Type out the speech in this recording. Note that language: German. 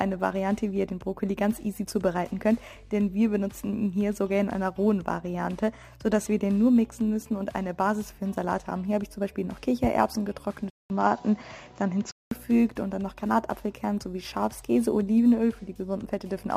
eine Variante, wie ihr den Brokkoli ganz easy zubereiten könnt, denn wir benutzen ihn hier sogar in einer rohen Variante, sodass wir den nur mixen müssen und eine Basis für den Salat haben. Hier habe ich zum Beispiel noch Kichererbsen, getrocknete Tomaten dann hinzugefügt und dann noch Granatapfelkern sowie Schafskäse, Olivenöl, für die gesunden Fette dürfen auch